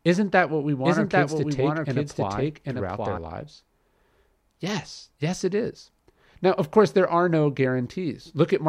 Isn't that what we want our kids to take and apply throughout their lives? Yes, yes, it is. Now, of course, there are no guarantees. Look at